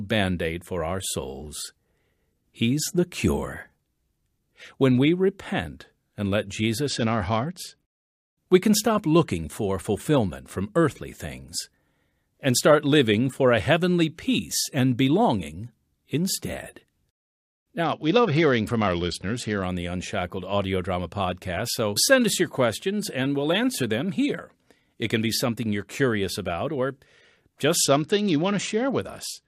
band aid for our souls. He's the cure. When we repent and let Jesus in our hearts, we can stop looking for fulfillment from earthly things and start living for a heavenly peace and belonging instead. Now, we love hearing from our listeners here on the Unshackled Audio Drama Podcast, so send us your questions and we'll answer them here. It can be something you're curious about or just something you want to share with us.